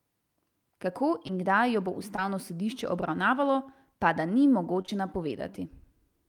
Kako in kdaj jo bo ustavno sodišče obravnavalo, pa da ni mogoče napovedati.